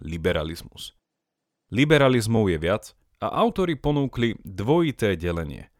liberalizmus. Liberalizmov je viac a autory ponúkli dvojité delenie,